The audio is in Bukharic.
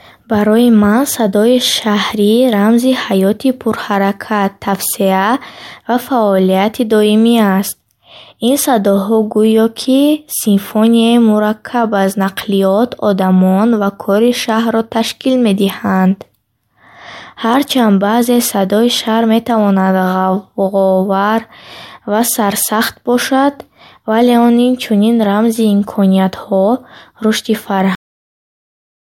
Барои ман садои шаҳрӣ рамзи ҳаёти пурҳаракат, тавсеа ва фаъолияти доимӣ аст. Ин садоҳо гӯё, ки як симфонияи мураккаб аз нақлиёт, одамон ва кори шаҳрро ташкил медиҳанд. Ҳарчанд баъзан садои шаҳр метавонад ғавғоовар ва сарсахт бошад, вале он инчунин рамзи имкониятҳо, рушди фарҳанг